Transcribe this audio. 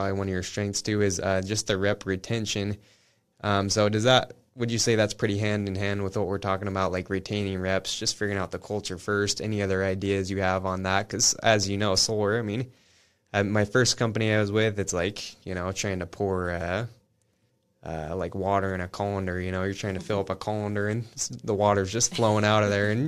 probably one of your strengths too, is uh, just the rep retention. Um, so does that would you say that's pretty hand in hand with what we're talking about, like retaining reps, just figuring out the culture first? Any other ideas you have on that? Because as you know, solar, I mean, uh, my first company I was with, it's like you know trying to pour. Uh, uh, like water in a colander. You know, you're trying to fill up a mm-hmm. colander and the water's just flowing out of there, and